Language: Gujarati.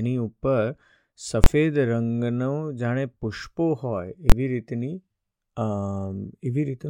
જેની ઉપર સફેદ રંગનો જાણે પુષ્પો હોય એવી રીતની એવી રીતનું